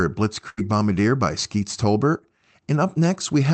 heard Blitzkrieg Bombardier by Skeets Tolbert. And up next, we